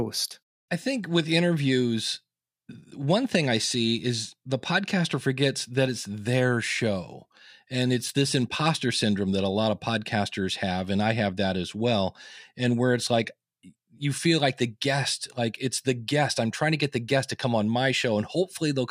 host? I think with interviews, one thing I see is the podcaster forgets that it's their show. And it's this imposter syndrome that a lot of podcasters have, and I have that as well. And where it's like, you feel like the guest, like it's the guest. I'm trying to get the guest to come on my show, and hopefully they'll